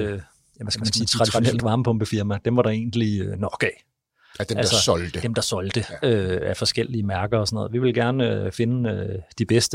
øh, ja, hvad skal man sige, traditionelt varmepumpefirma. Det var der egentlig øh, nok af. At dem, altså, der solgte. Dem, der solgte ja. øh, af forskellige mærker og sådan noget. Vi vil gerne øh, finde øh, de bedste